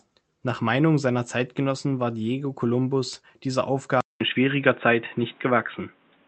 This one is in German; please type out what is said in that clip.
Nach Meinung seiner Zeitgenossen war Diego Kolumbus dieser Aufgabe in schwieriger Zeit nicht gewachsen.